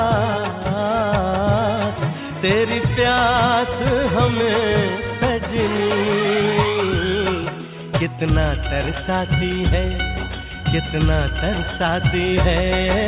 तेरी प्यास हमें सजनी कितना तरसाती है कितना तरसाती है